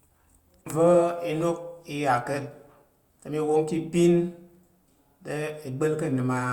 lum va̱ inok i yakat te n iwang ke pa̱ te ibal ka̱ nəm